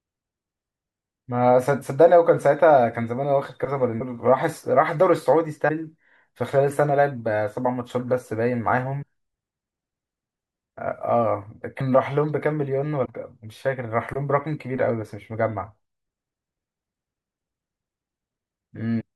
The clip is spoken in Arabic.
ما صد- صدقني هو كان ساعتها كان زمان هو واخد كذا بالون دور راح الس- راح الدوري السعودي استهبل في خلال سنة لعب سبع ماتشات بس باين معاهم اه كان راح لهم بكام مليون ولا بك- مش فاكر راح لهم برقم كبير قوي بس مش مجمع امم